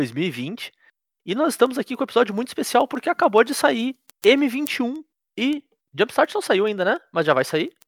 2020. E nós estamos aqui com um episódio muito especial porque acabou de sair M21 e Jumpstart não saiu ainda, né? Mas já vai sair.